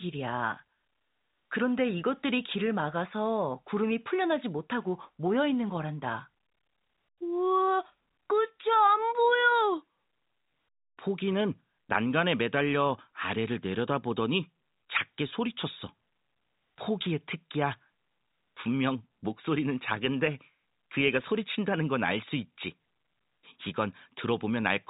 길이야. 그런데 이것들이 길을 막아서 구름이 풀려나지 못하고 모여 있는 거란다. 우와, 끝이 안 보여. 포기는 난간에 매달려 아래를 내려다보더니 작게 소리쳤어. 포기의 특기야. 분명 목소리는 작은데 그 애가 소리친다는 건 알 수 있지. 이건 들어보면 알